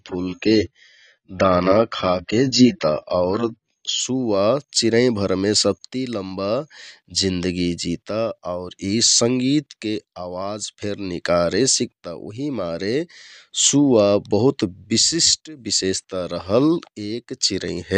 फलफुलके दाना खाके जिता । आउर सुवा चिरैंभरमे सबति लम्बा जिन्दगि जिता । आउर यि संगितके आवाज फेर निकारे सिकता । उहिमारे सुवा बहुत बिशिष्ट बिशेषता रहल एक चिरैं